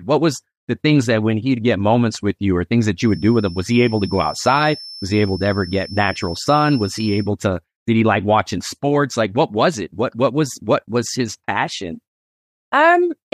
What was the things that when he'd get moments with you or things that you would do with him? Was he able to go outside? Was he able to ever get natural sun? Was he able to, did he like watching sports? Like, what was it? What, what was, what was his passion? Um,